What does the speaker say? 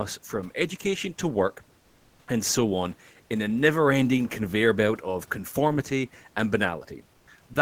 us from education to work and so on in a never ending conveyor belt of conformity and banality.